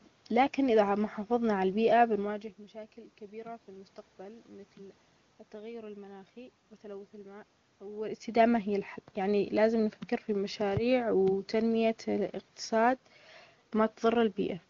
لكن إذا ما حفظنا على البيئة بنواجه مشاكل كبيرة في المستقبل مثل التغيير المناخي وتلوث الماء والإستدامة هي الحل. يعني لازم نفكر في مشاريع وتنمية الاقتصاد ما تضرالبيئة